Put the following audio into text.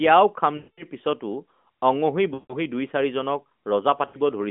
ত্যাও খামথিৰ পিচতো অঙহী দুই চাৰিজনক ৰজা পাতিব